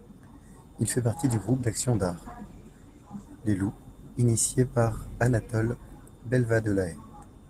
Il fait partie du groupe d'action d'art Les Loups initié par Anatole Belval-Delahaye.